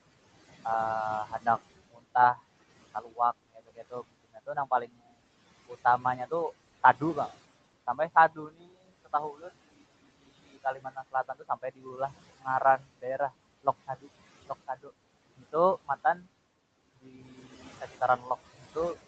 handak muntah teluak ketu- ketu menciumnya tu nang paling utama nya tu sadu pang sampai sadu ni setahu ulun di kalimantan selatan tu sampai diulah ngaran daerah loksadu loksado ngitu matan disekitaran lok ngitu ujar